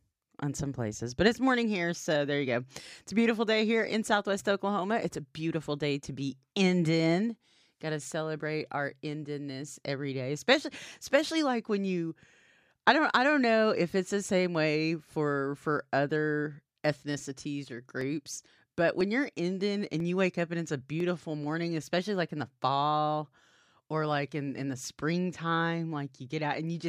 on some places, but it's morning here. So there you go. It's a beautiful day here in Southwest Oklahoma. It's a beautiful day to be Indian. Got to celebrate our Indianness every day, especially especially like when you I don't I don't know if it's the same way for for other ethnicities or groups, but when you're Indian and you wake up and it's a beautiful morning, especially like in the fall or like in in the springtime, like you get out and you